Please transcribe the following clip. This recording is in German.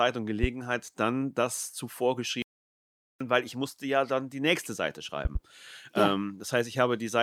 Zeit und Gelegenheit, dann das zuvor geschriebene weil ich musste ja dann die nächste Seite schreiben. Ja. Ähm, das heißt, ich habe die